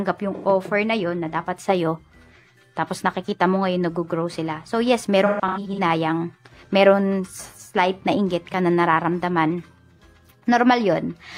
yung offer na yon na dapat sa iyo. Tapos nakikita mo ngayon nag-grow sila. So yes, merong panghihinayang. Meron slight na inggit ka na nararamdaman, normal yon